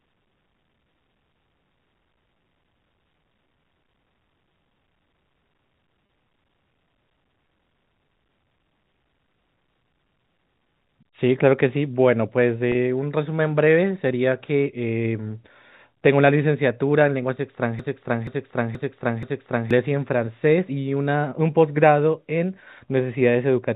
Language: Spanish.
Sí, claro que sí. Bueno, pues de un resumen breve sería que em, Tengo la licenciatura en lenguas extranjeras inglés y en francés y una, un posgrado en necesidades educativas